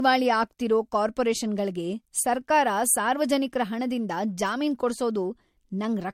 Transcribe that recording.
ದಿವಾಳಿ ಆಗ್ತಿರೋ ಕಾರ್ಪೊರೇಷನ್‌ಗಳ್ಗೆ ಸರ್ಕಾರ ಸಾರ್ವಜನಿಕ್ರ ಹಣದಿಂದ ಜಾಮೀನ್ ಕೊಡ್ಸೋದು‌ ನಂಗ್‌